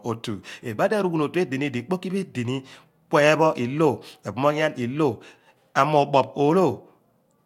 otu ibadi badi arughuun otu edini di ikpoki pho edini kueepho ilo ephomoghian ilo amuubooph oloh